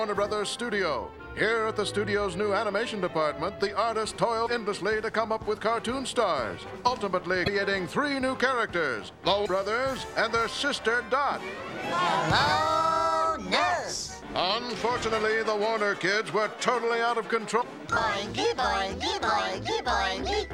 Brothers Studio. Here at the studio's new animation department, the artist toiled endlessly to come up with cartoon stars, ultimately creating three new characters the Warner Brothers and their sister Dot. Oh, yes! Unfortunately, the Warner kids were totally out of control. Boingy, boingy, boingy, boingy.